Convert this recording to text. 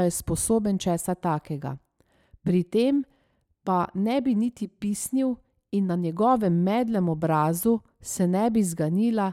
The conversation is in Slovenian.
je sposoben česa takega, pri tem pa ne bi niti pisnil in na njegovem medlem obrazu se ne bi zganila